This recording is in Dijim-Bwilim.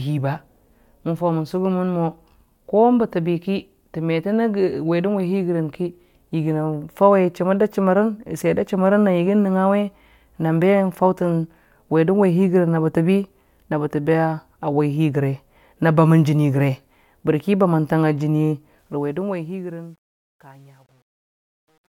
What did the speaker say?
hi ba mən yau mən sʊgʊmən mo bətəbi ki tə me tənə wer dən wal hi gərən ki fauwe "chəmər da chəmərra" swer da chəmərən nam yəgi nəngngawe nan be fau wer dən wai hi gərən na bətəbi' a wai hi gəre na bamar jəni rəge bərki baməntang a jəni rə wer dən wai hi gərən ka ngagu wer dən